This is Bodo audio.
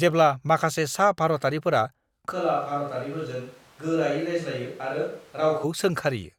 जेब्ला माखासे सा-भारतारिफोरा खोला-भारतारिफोरजों गोरायै रायज्लायो आरो रावखौ सोंखारियो!